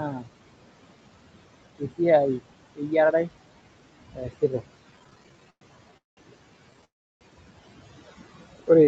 naa esiai eyiarare eesita, wore